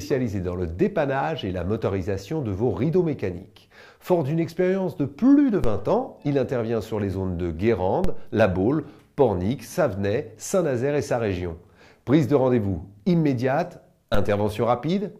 spécialisé dans le dépannage et la motorisation de vos rideaux mécaniques. Fort d'une expérience de plus de 20 ans, il intervient sur les zones de Guérande, La Baule, Pornic, Savenay, Saint-Nazaire et sa région. Prise de rendez-vous immédiate, intervention rapide,